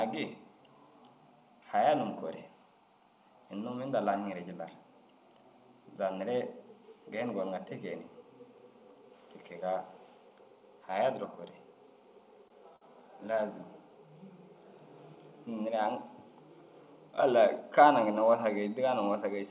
i gii haya num koo re ini num inda lañiŋire jillar. Zaga neere geenum goniŋa te geenii. Ti kegaa haya duro koo re laazum inda neere aŋ Allai kaa naa ginna wosa geeyi diga naa wosa geeyi